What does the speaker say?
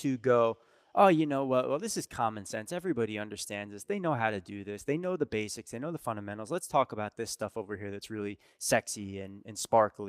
to go, oh, you know what? Well, this is common sense. Everybody understands this. They know how to do this. They know the basics. They know the fundamentals. Let's talk about this stuff over here that's really sexy and, and sparkly